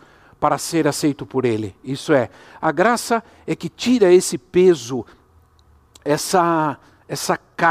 para ser aceito por Ele. Isso é, a graça é que tira esse peso, essa, essa